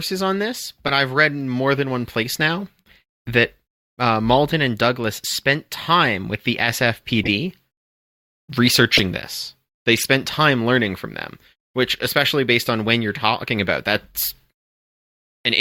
on this, but I've read in more than one place now that uh, Malden and Douglas spent time with the SFPD researching this. They spent time learning from them, which, especially based on when you're talking about, that's an